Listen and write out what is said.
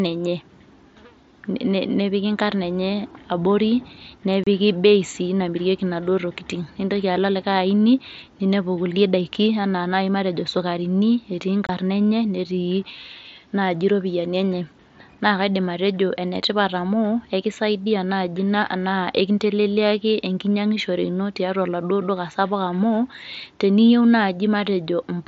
enye, nepik inkarn enye nepiki bei sii namirieki inaduo tokitin , nintoki alo likae aini , ninepu kulie daiki anaa nai matejo isukarini , etii nkarn enye , netii naji ropiyiani enye . Naa kaidim atejo enetipat amu ekisaidia naji ina naa enkiteleleaki enkinyangishore ino tialo aloduo duka sapuk amuu teniyieu naji